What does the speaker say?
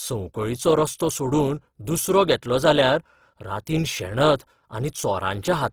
संवकळीचो रस्तो सोडून दुसरो घेतलो जाल्यार रातीन शेणत आनी चोरांच्या